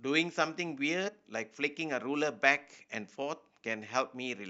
doing something weird like flicking a ruler back and forth can help me